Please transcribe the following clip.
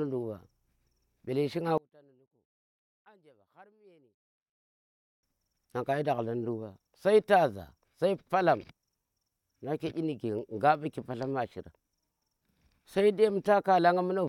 jimgur ɓa, bale shi nga wuta anje ɓa har me ni, nga kayi dakhlar ni aki ɓa, sai taza sai palom, nake inige nga ɓaki padla ma shiran, sai bu ta kala nga mbu no